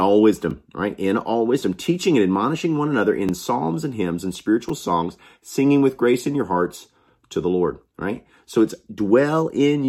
all wisdom right in all wisdom teaching and admonishing one another in psalms and hymns and spiritual songs singing with grace in your hearts to the Lord right so it's dwell in